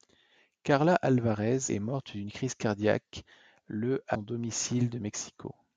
Karla Álvarez est morte d'une crise cardiaque, le à son domicile de Mexico.